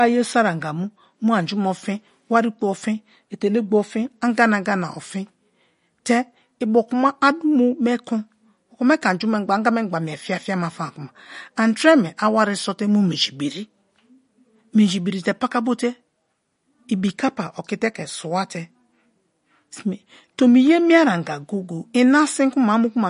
aye soi anga mu, mu anju me ofin, wari kpo ofin, etela-a ogbo ofin, anganagana ofin te ibiokumma a dumo me kon okome ke angumegba angamengba mie fiafia ma fam kuma ani tre me a wari so te mu minj biri, minji biri te paka bo te ibi kapa oki te ke swa te sime. Tomi ye mie anga goge-e ina sin kuma amukuma